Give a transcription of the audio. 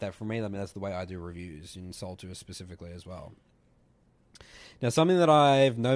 that from me. I mean, that's the way I do reviews in Soul 2 specifically as well. Now, something that I've